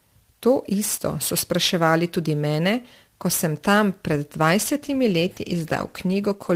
To isto so spraševali tudi mene, ko sem tam pred dvajsetimi leti izdal knjigo